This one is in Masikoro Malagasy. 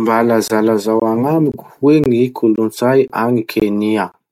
Mba lazalazao agnamiko hoe ny kolotsay agny Kenya?